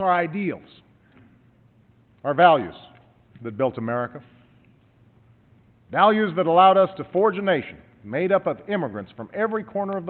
our ideals, our values that built America. Values that allowed us to forge a nation made up of immigrants from every corner of the